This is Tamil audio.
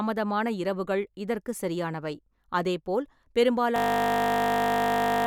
தாமதமான இரவுகள் இதற்கு சரியானவை, அதே போல் பெரும்பாலான